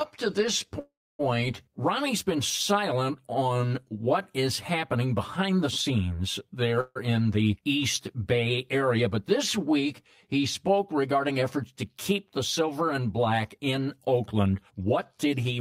Up to this point, Ronnie's been silent on what is happening behind the scenes there in the East Bay area. But this week, he spoke regarding efforts to keep the silver and black in Oakland. What did he